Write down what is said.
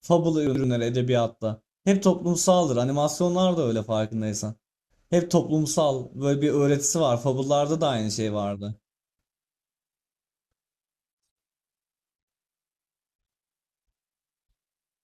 Fable ürünleri edebiyatta. Hep toplumsaldır. Animasyonlar da öyle farkındaysan. Hep toplumsal böyle bir öğretisi var. Fable'larda da aynı şey vardı.